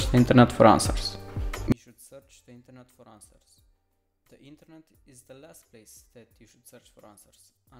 the internet for answers you should search the internet for answers. The internet is the last place that you should search for answers,